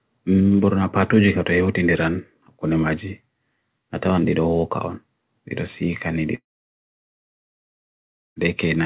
Yukkii hulaandi ɗuum nguruuri ko njamuruuri,